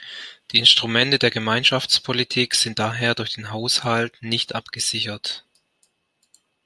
Die Instrumente der Gemeinschaftspolitik sind daher durch den Haushalt nicht abgesichert.